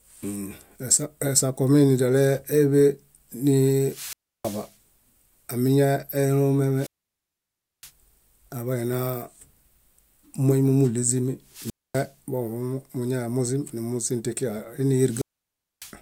Ũũ esako miinidoleeḃe niikaḃaba, ámiñaelomeme aḃaina moñmo múɭiźimi bomu muñamuzim numuzĩtikia ínerigawo